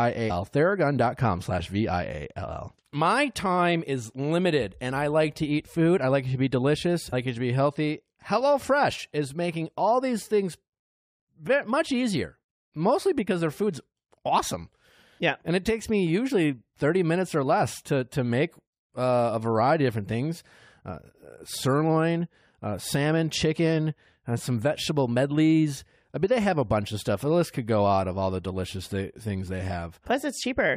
V-I-A-L, theragun.com slash V-I-A-L. My time is limited and I like to eat food. I like it to be delicious like it to be healthy. HelloFresh is making all these things very, much easier, mostly because their food's awesome. Yeah. And it takes me usually 30 minutes or less to, to make uh, a variety of different things uh, sirloin, uh, salmon, chicken, uh, some vegetable medleys. I mean, they have a bunch of stuff. The list could go out of all the delicious th- things they have. Plus, it's cheaper